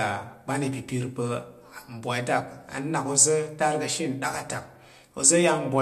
ban i pipin pa nbwai ta onak ozo tar keshi ndakatak ozo ya ubwai